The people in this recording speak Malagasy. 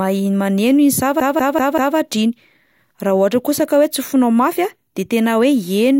mahe- maneno iny zavatra iny, raha ohatra kosa ka hoe tsofinao mafy a de tena hoe heno